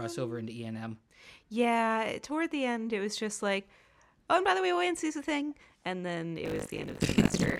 cross over um, into E&M. Yeah, toward the end, it was just like, oh, and by the way, Wayne sees a thing. And then it was the end of the semester.